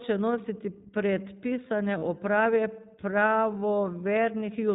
nositi predpisane oprave pravovernih